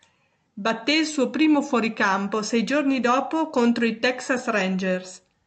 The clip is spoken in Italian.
Batté il suo primo fuoricampo sei giorni dopo contro i Texas Rangers.